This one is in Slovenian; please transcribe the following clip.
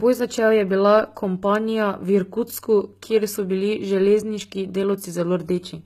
boj začel, je bila kompanija v Irkutsku, kjer so bili železniški delavci zelo rdeči.